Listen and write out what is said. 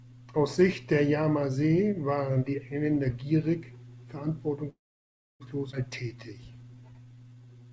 Aus der Sicht der Yamasee waren die Engländer gierig, verantwortungslos gewalttätig.